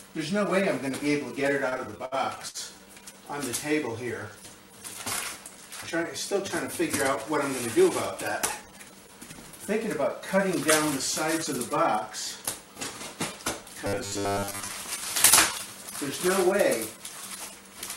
There's no way I'm going to be able to get it out of the box on the table here. I'm trying, still trying to figure out what I'm going to do about that. Thinking about cutting down the sides of the box because uh, there's no way